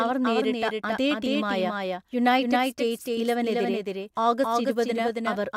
അവർ നേരിട്ട അതേ ടീമായ യുണൈറ്റഡ് സ്റ്റേറ്റ്സ് ഇലവനെതിരെ ഓഗസ്റ്റ് ഇരുപതിന്